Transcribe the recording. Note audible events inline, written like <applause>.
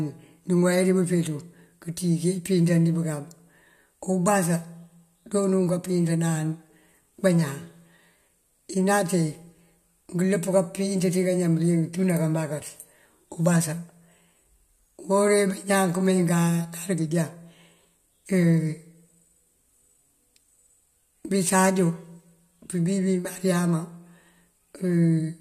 nëŋooy ribëfeeţu kënţíisi impíinţan dí bënkáab, ubasan joonu kampíinţanan bañaan. Ngënaţee ngëlëp kampíinţ bëliyëng ţí kañan bëliyëng tú ná inbankáaţ ubasan. Uwora uwí bañaan këbëwín kaŋal kënjá <hesitation> bí sadio pëbí dí mariama <hesitation>